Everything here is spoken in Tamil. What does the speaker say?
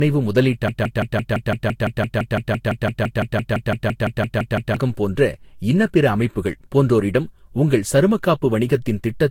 முதலீட்டாளர்கள், நிர்வாகம் போன்ற இன்னபிற அமைப்புகள் போன்றோரிடம் உங்கள் சருமக் காப்பு வணிகத்தின் திட்டத்தை